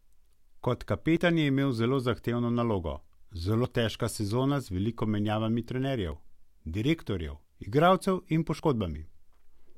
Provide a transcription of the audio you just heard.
Kot kapetan je imel zelo zahtevno nalogo: "Zelo težka sezona z veliko menjavami trenerjev, direktorjev, igralcev in poškodbami.